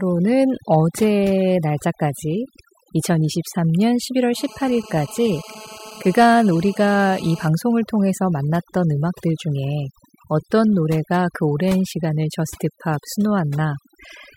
날짜로는 어제 날짜까지 2023년 11월 18일까지 그간 우리가 이 방송을 통해서 만났던 음악들 중에 어떤 노래가 그 오랜 시간을 저스트 팝 수놓았나